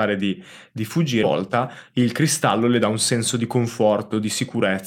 di-, di fuggire, volta il cristallo le dà un senso di conforto, di sicurezza,